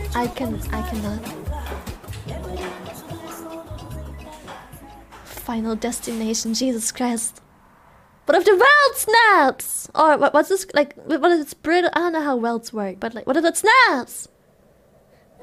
I can I cannot. Final destination, Jesus Christ. What if the world snaps, or what, what's this like? What if it's brittle? I don't know how welts work, but like, what if it snaps?